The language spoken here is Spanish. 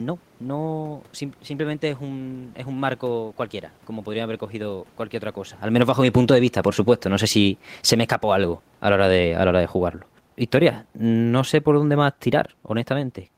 no, no, simplemente es un, es un marco cualquiera, como podría haber cogido cualquier otra cosa, al menos bajo mi punto de vista, por supuesto, no sé si se me escapó algo a la hora de, a la hora de jugarlo. Historia, no sé por dónde más tirar, honestamente,